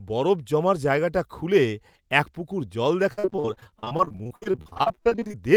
বরফ জমার জায়গাটা খুলে এক পুকুর জল দেখার পর আমার মুখের ভাবটা যদি